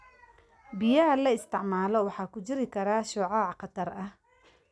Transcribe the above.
Biyaha la isticmaalo waxa ku jiri kara shucaac khatar ah.